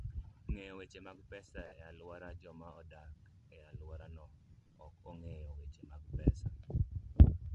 Ng'eyo Weche mag Pesa e Alwora: Joma odak e alworano ok ong'eyo weche mag pesa.